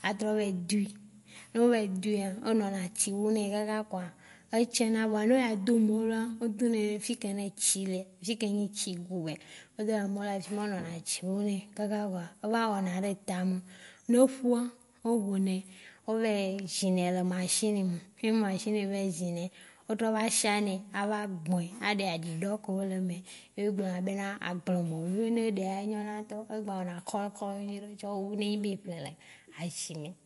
a trɔ va yi dui, n ɔlo va yi dui ya, enɔna tsi me kaka kpɔa, etse na vɔa ne eya do mɔlua, o do nɛ fike ne etsi lea, fike nyi etsi o dona mɔlu le afima onɔna tsi wunɛ kaka kpɔa o va wɔna ɖe ta me, no ƒua, o kɔnɛ, ovɛ zinɛ le machine me ye machine vɛ zinɛ, o trɔ va shiã nɛ, a va gbɔe, a ɖe aɖiɖɔ ko le mea ye o gblɔna be na agblɔmɔ be ne eɖea enyɔna ŋtɔ, egba wɔna kɔlɔ kɔlɔ nyuiɖe tsɔ wu ne enyi be e ƒle le ashi me.